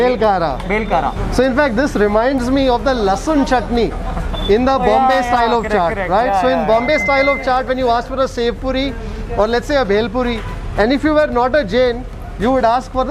Bhel kara. Bhel kara. So in fact, this reminds me of the lasun chutney in the oh, Bombay yeah, yeah, style of correct, chaat, correct, right? Yeah, so in Bombay style of chaat, when you ask for a sev puri or let's say a bhel puri, and if you were not a Jain, you would ask for